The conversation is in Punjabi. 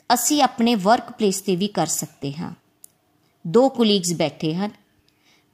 ਅਸੀਂ ਆਪਣੇ ਵਰਕ ਪਲੇਸ ਤੇ ਵੀ ਕਰ ਸਕਦੇ ਹਾਂ ਦੋ ਕੁਲੀਗਸ ਬੈਠੇ ਹਨ